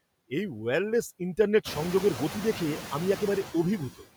এই wireless internet সংযোগের গতি দেখে আমি একেবারে অভিভূত!